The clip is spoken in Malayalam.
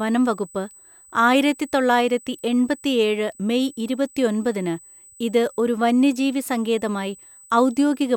വനംവകുപ്പ്, ആയിരത്തിത്തൊള്ളായിരത്തി എണ്‍പത്തിഏഴ് മെയ് ഇരുപത്തൊന്‍പതിന് ഇത് ഒരു വന്യജീവി സങ്കേതമായി ഔദ്യോഗികമായി